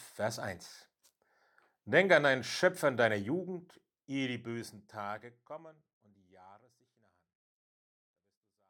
Vers 1. Denk an deinen Schöpfer in deiner Jugend, ehe die bösen Tage kommen und die Jahre sich nahen. Da wirst du